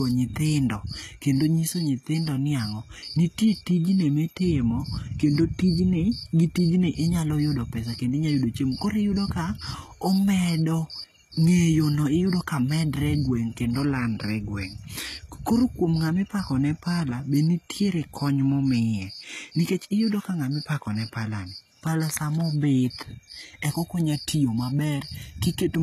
nyithindo kendo nyiso nyithindo ni ang'o. Nitie tijegi mitimo kendo tijni, gi tijni inyalo yudo pesa kendo inyalo yudo chiemo. Koro iyudo ka omedo ng'eyono iyudo ka medre e gweng' kendo landre egweng'. Koro kuom ng'ama ipakone pala be nitiere kony momiye. Nikech iyudo ka ng'ami pakone pala ni, pala sama obith eka onyalo tiyo maber kiketo